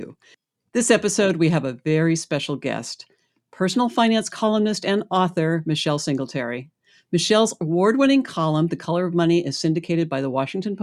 This episode, we have a very special guest personal finance columnist and author, Michelle Singletary. Michelle's award winning column, The Color of Money, is syndicated by the Washington